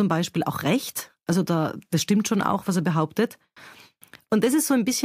zum Beispiel auch recht. Also da, das stimmt schon auch, was er behauptet. Und das ist so ein bisschen